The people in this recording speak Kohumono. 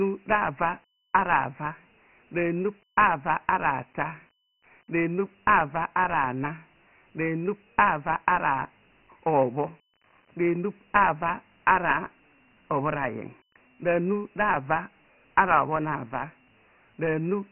rava ara ava, ranu rava ara atar, ranu rava ara hobhorayen, renurava ara hobho obhonava, ranu